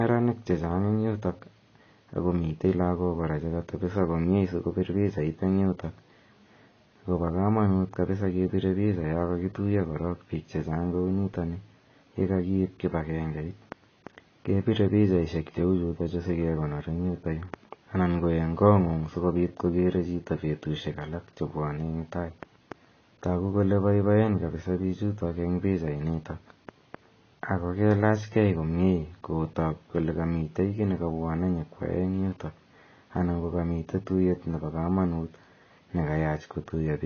neranik che chang eng yutok ak komitei lagok kora chegatebeso komie sikopir pichait eng yutok. So ba kamanut kepire picha yon kogituya korok biik che chang kounitok ni. Ye kakiip kipire pichaisiek cheu chutok chu sigegonor eng yuto yu anan koen kongung sigopit kogere chito betusiek alak chebwane eng tai. Tagu kole boiboen kabisa biichutok eng pichainitok ago kelach kei komie kotak kole kami kiy negabwane nyokwae eng yutok anan ko kamiten tuiyet ne bokamanut negayach kotuiyo